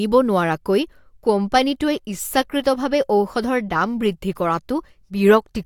কিনিব নোৱৰাকৈ কোম্পানীটোৱে ইচ্ছাকৃতভাৱে ঔষধৰ দাম বৃদ্ধি কৰাটো বিৰক্তিকৰ।